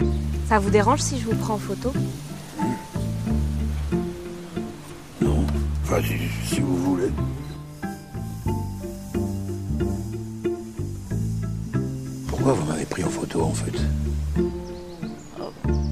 ça vous dérange si je vous prends en photo Non. Enfin, si, si vous voulez. Pourquoi vous m'avez pris en photo, en fait oh,